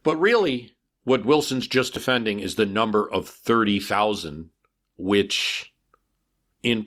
But really, what Wilson's just defending is the number of 30,000, which in